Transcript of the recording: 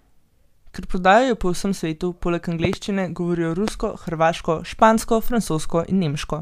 Ker prodajajo po vsem svetu, poleg angleščine govorijo rusko, hrvaško, špansko, francosko in nemško.